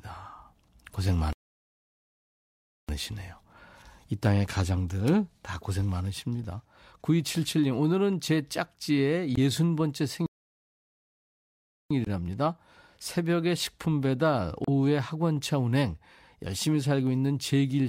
고생 많으시네요. 이 땅의 가장들 다 고생 많으십니다. 9277님, 오늘은 제 짝지의 60번째 생일이랍니다. 새벽에 식품 배달, 오후에 학원차 운행, 열심히 살고 있는 제길